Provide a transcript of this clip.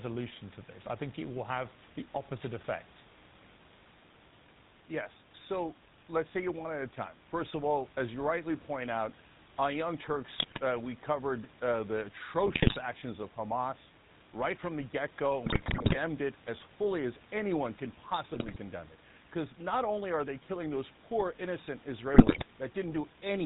resolution to this. I think it will have the opposite effect. Yes. So let's say it one at a time. First of all, as you rightly point out, on Young Turks, uh, we covered uh, the atrocious actions of Hamas right from the get go, and we condemned it as fully as anyone can possibly condemn it. Because not only are they killing those poor, innocent Israelis that didn't do